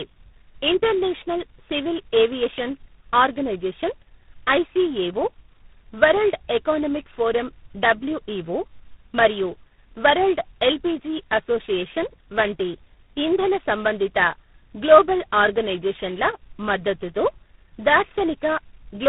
international civil aviation organisation ICAO, world economic forum WEO మరియు world LPG association వంటి ఇంధన సంబంధిత గ్లోబల్ ఆర్గనైజేషన్ల మద్దతుతో దార్శనిక